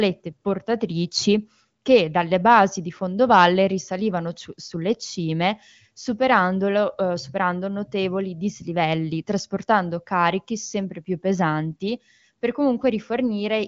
virgolette, portatrici che dalle basi di fondovalle risalivano ciu- sulle cime, eh, superando notevoli dislivelli, trasportando carichi sempre più pesanti per comunque rifornire